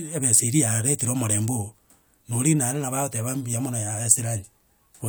ebese eria yaretire omorembe oo. Na oria na ere nabo agoteba mbuya mono yaaye ase elunchi.